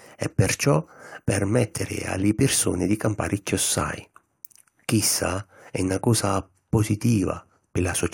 e perciò permèttiri a li pirsuni di campari chiossai. Chissa è na cosa positiva pi la